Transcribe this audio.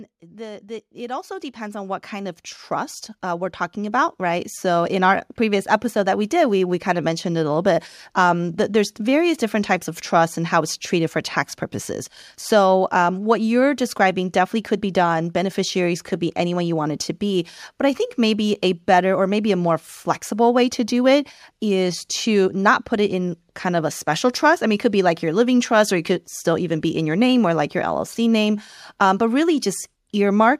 the, the it also depends on what kind of trust uh, we're talking about right so in our previous episode that we did we we kind of mentioned it a little bit um, the, there's various different types of trust and how it's treated for tax purposes so um, what you're describing definitely could be done beneficiaries could be anyone you want it to be but i think maybe a better or maybe a more flexible way to do it is to not put it in kind of a special trust. I mean, it could be like your living trust, or it could still even be in your name or like your LLC name. Um, but really, just earmark